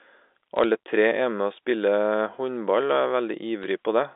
Alle tre er med og spiller håndball og er veldig ivrig på dét.